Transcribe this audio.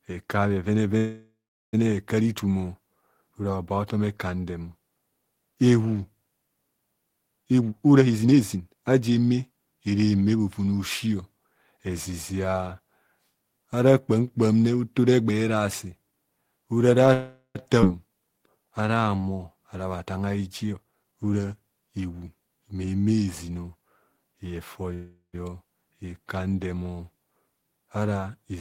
ekar bhenene vene ekaor ithum ora obo athom ekandem o ehubehub ora hezinazin aje eme ere eme bhoven ezezia ara kpa kpam nre nto ora egbee erasu ora re a bhatha oyom ara bhathangai ji ora ebub ma eme ezin efoi ekandem ara